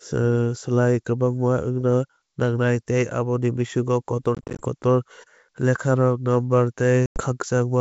slai kwbang wngna nangnai. Tei aboni bisingo kotor tei kotor lekharok number tei khakchangma